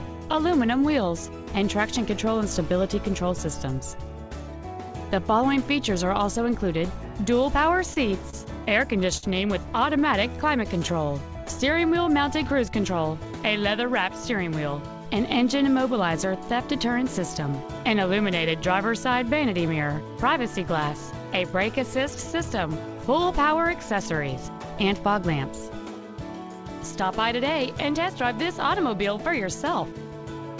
aluminum wheels, and traction control and stability control systems. The following features are also included dual power seats, air conditioning with automatic climate control, steering wheel mounted cruise control, a leather wrapped steering wheel, an engine immobilizer theft deterrent system, an illuminated driver's side vanity mirror, privacy glass, a brake assist system, full power accessories, and fog lamps. Stop by today and test drive this automobile for yourself.